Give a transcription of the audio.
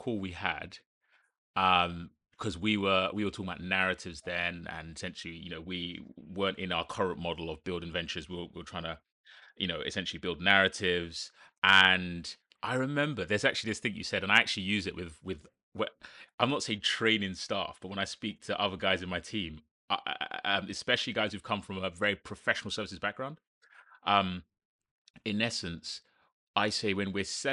call we had, um, because we were we were talking about narratives then, and essentially, you know, we weren't in our current model of building ventures. We were, we were trying to, you know, essentially build narratives. And I remember there's actually this thing you said, and I actually use it with with. I'm not saying training staff, but when I speak to other guys in my team, I, I, um, especially guys who've come from a very professional services background, um, in essence, I say when we're